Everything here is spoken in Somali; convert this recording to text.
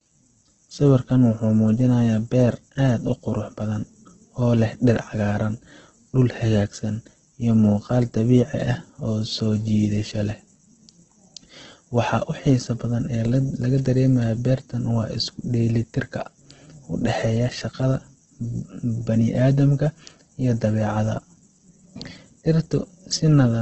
Sawirkan wuxuu muujinayaa beer aad u qurux badan, oo leh dhir cagaaran, dhul hagaagsan, iyo muuqaal dabiici ah oo soo jiidasho leh. Waxa ugu xiisaha badan ee laga dareemayo beertan waa isku dheelitirka u dhexeeya shaqada bini’aadamka iyo dabeecadda. Dhirta si